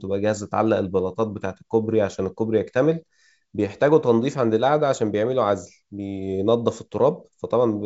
تبقى جاهزة تعلق البلاطات بتاعة الكوبري عشان الكوبري يكتمل بيحتاجوا تنظيف عند القعدة عشان بيعملوا عزل بينظف التراب فطبعا بيبقى